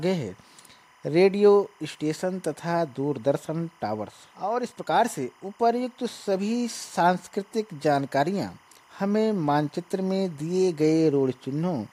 आगे है radio station तथा दूरदर्शन टावर्स और इस प्रकार से उपर्युक्त सभी सांस्कृतिक जानकारियाँ हमें मानचित्र में दिए गए रोड चिन्हों